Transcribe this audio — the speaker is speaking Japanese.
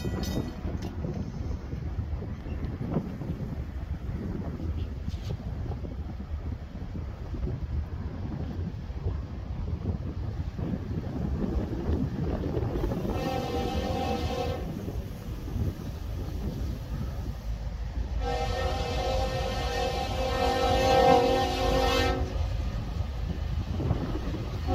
ハ